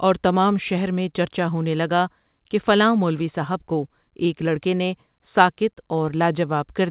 اور تمام شہر میں چرچا ہونے لگا کہ فلاں مولوی صاحب کو ایک لڑکے نے ساکت اور لا جواب کر